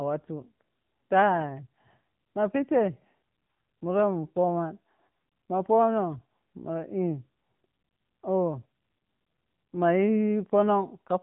watu t ma pitai mura mu poman, ma punon? Mura i oh mayi ponong mike ka